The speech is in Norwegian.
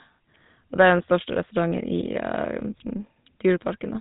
Og det er den største restauranten i dyreparken, da.